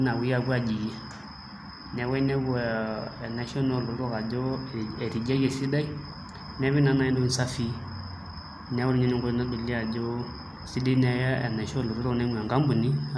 naapoi aapo ajingie neaku eniapu enaisho ajo etijiaiye sidai, nepiki nai ineweji usafi naku ore ninye ineweji naa keiliyop ajo esidai nimye enaisho naingua enkampuni